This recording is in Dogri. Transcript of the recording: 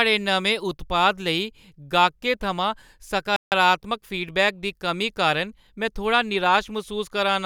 नमें उत्पाद लेई गाह्कें थमां सकारात्मक फीडबैक दी कमी कारण में थोह्ड़ा निराश मसूस करा